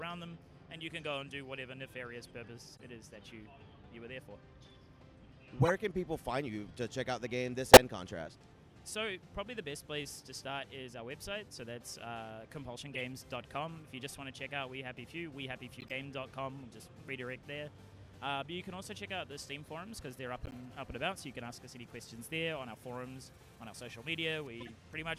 around them and you can go and do whatever nefarious purpose it is that you you were there for. Where can people find you to check out the game This End Contrast? So probably the best place to start is our website. So that's uh, compulsiongames.com. If you just want to check out We Happy Few, wehappyfewgame.com. Just redirect there. Uh, but you can also check out the Steam forums because they're up and up and about. So you can ask us any questions there on our forums, on our social media. We pretty much